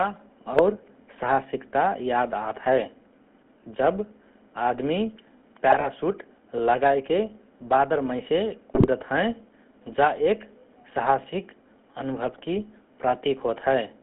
और साहसिकता याद आत हए । जब आदमि प्याराशुट लगाएके वादर मैसे कुदत हएँ, जा एक साहसिक अनुभवकि प्रतिक होत हए